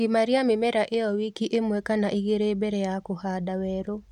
Gimaria mĩmera ĩyo wiki ĩmwe kana igĩlĩ mbele ya kũhanda werũ